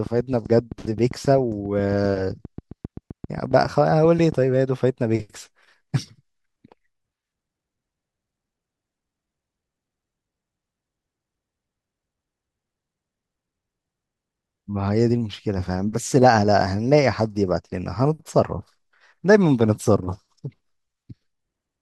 دفعتنا بجد بيكسا و يعني بقى خ- هقول ايه طيب هي دفعتنا بيكسا ما هي دي المشكلة فاهم بس لا لا هنلاقي حد يبعت لنا هنتصرف دايما بنتصرف